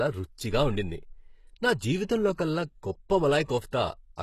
రుచిగా ఉండింది. నా జీవితంలోకల్లా గొప్ప మలాయ్ కోఫ్తా